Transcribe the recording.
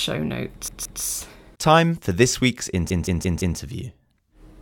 notes. Time for this week's interview.